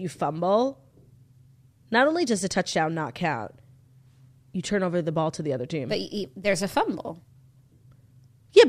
you fumble, not only does the touchdown not count, you turn over the ball to the other team. But you, there's a fumble. Yeah,